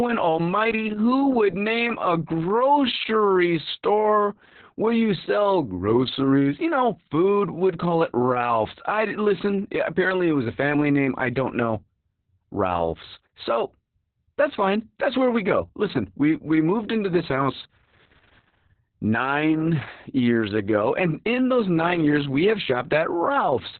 Almighty, who would name a grocery store where you sell groceries? You know, food would call it Ralph's. I listen, apparently it was a family name. I don't know. Ralph's. So that's fine. That's where we go. Listen, we, we moved into this house nine years ago. And in those nine years, we have shopped at Ralph's.